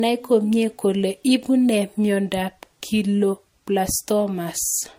komie kole ipu nee miondop Glioblastomas